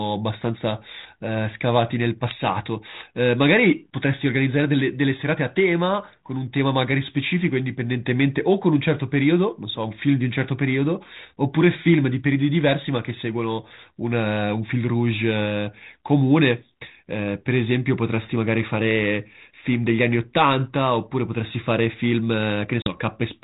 abbastanza, eh, scavati nel passato. Eh, magari potresti organizzare delle, delle serate a tema, con un tema magari specifico, indipendentemente, o con un certo periodo, non so, un film di un certo periodo, oppure film di periodi diversi, ma che seguono un, eh, un fil rouge, eh, comune. Eh, per esempio, potresti magari fare film degli anni Ottanta, oppure potresti fare film, eh, che ne Cappa e